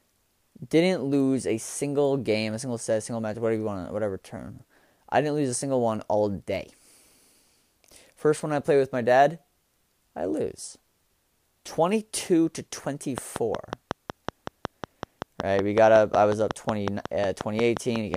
didn't lose a single game, a single set, a single match, whatever you want, whatever term. I didn't lose a single one all day. First one I play with my dad, I lose. 22 to 24. Right? We got up I was up 20 uh, 2018, again